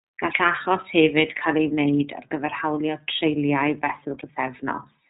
Gall achos hefyd cael ei wneud ar gyfer hawlio treuliau fesul pythefnos